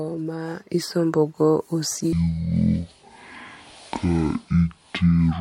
ma isombo go osigo, ka itero